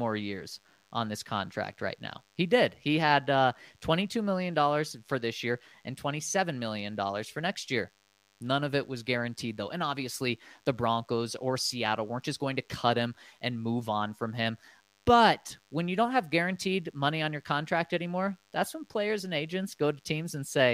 more years on this contract right now. He did. He had uh, $22 million for this year and $27 million for next year. None of it was guaranteed, though. And obviously, the Broncos or Seattle weren't just going to cut him and move on from him. But when you don't have guaranteed money on your contract anymore, that's when players and agents go to teams and say,